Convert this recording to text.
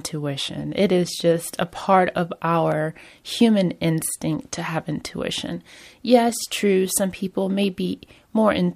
intuition. It is just a part of our human instinct to have intuition. Yes, true, some people may be more in